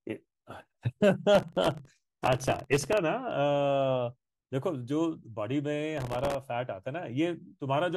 ए- अच्छा इसका ना अ, देखो जो बॉडी में हमारा फैट आता है ना ये तुम्हारा